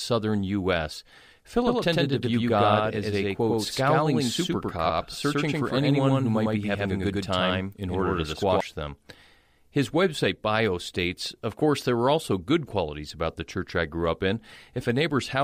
southern U.S., Philip tended to view God as a, quote, scowling super cop searching for anyone who might be having a good time in order to squash them. His website bio states, Of course, there were also good qualities about the church I grew up in. If a neighbor's house